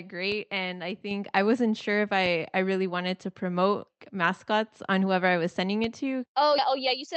great. And I think I wasn't sure if I, I really wanted to promote mascots on whoever I was sending it to. Oh, oh yeah. You sent me